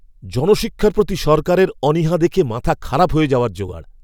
জনশিক্ষার প্রতি সরকারের অনীহা দেখে মাথা খারাপ হয়ে যাওয়ার যোগাড়!